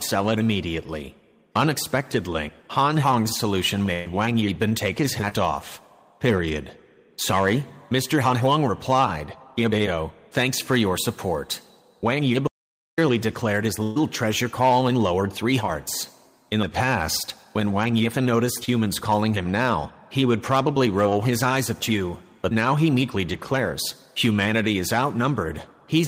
sell it immediately. Unexpectedly, Han Hong's solution made Wang Yibin take his hat off. Period. Sorry, Mr. Han Hong replied, Yibao, thanks for your support. Wang Yibo sincerely declared his little treasure call and lowered three hearts. In the past, when Wang Yifan noticed humans calling him now, he would probably roll his eyes at you, but now he meekly declares, humanity is outnumbered, he's